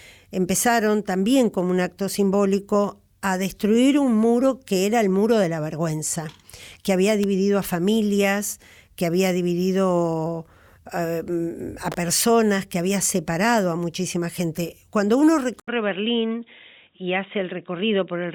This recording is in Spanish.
empezaron también como un acto simbólico a destruir un muro que era el muro de la vergüenza, que había dividido a familias, que había dividido eh, a personas, que había separado a muchísima gente. Cuando uno recorre Berlín y hace el recorrido por el